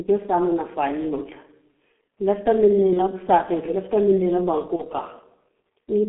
be saama nafaa ñiniŋo le la. ila fita miŋ na ila saatee to, ila fita miŋ na ila bankoo kaŋ. niŋ i